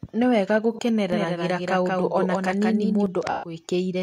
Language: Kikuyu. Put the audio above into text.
Nĩwega gũkenereragĩra kaũndũ ona kanini mũndũ agwĩkĩire